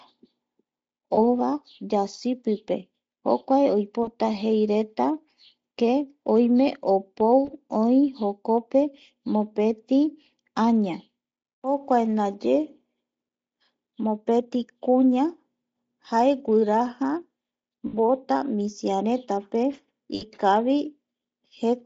ova yasipipe jokuae oipota jeireta que oime opou oi jokope mopeti aña jokuae ndaye mopeti kuña jae guiraja mbota misiretape ikavi